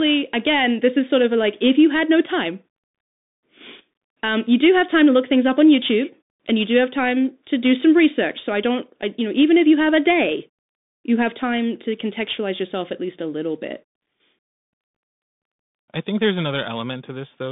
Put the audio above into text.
again, this is sort of like if you had no time, um, you do have time to look things up on YouTube, and you do have time to do some research. So I don't, I, you know, even if you have a day, you have time to contextualize yourself at least a little bit. I think there's another element to this, though,